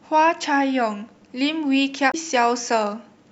Hua Chai Yong Lim Wee Kiak Seow Ser